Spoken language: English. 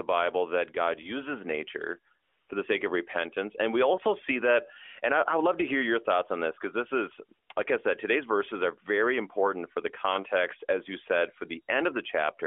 Bible that God uses nature for the sake of repentance. And we also see that, and I, I would love to hear your thoughts on this because this is, like I said, today's verses are very important for the context, as you said, for the end of the chapter,